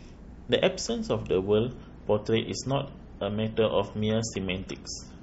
the absence of the word portrayed is not a matter of mere semantics